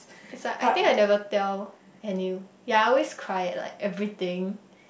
it's like I think I never tell Henew yea I always cry at like everything